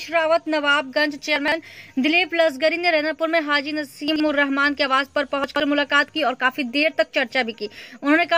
Rawat Nawabganj chairman Dilip Lasgari ने रेनापुर में हाजी नसीम उर रहमान के आवास पर पहुंचकर मुलाकात की और काफी देर तक चर्चा भी की उन्होंने कहा